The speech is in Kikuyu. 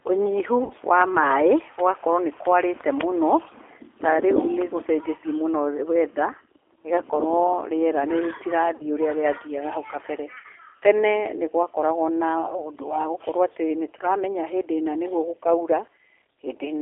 Ũnyihu wa maaĩ, gũgakorwo nĩ kwarĩte mũno, na rĩu nĩ gũcenjetie weather rĩgakorwo rĩera rĩtirathiĩ ũrĩa rĩathiaga hau kambere. Tene nĩ gwakoragwo na ũndũ wa gũkorwo atĩ nĩtũramenya hĩndĩ ĩna nĩgũo gũkaũra, hĩndĩ ĩna,